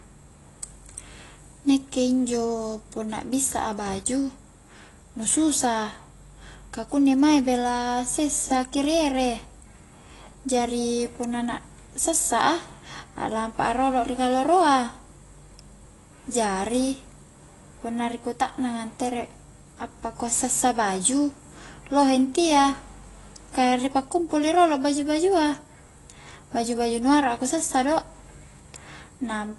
Nakke injo punna bissa a baju nu susa ka kunni mae bela sessa ki ri ere jari punna na sassa a aklampa a rolo dikaloroa jari punna di kutaknanga ntere pakua a sassa baju lohe intia, ka ri pakkumpulu ji rolo baju-bajua baju-baju nu arak a ku sassa do nampa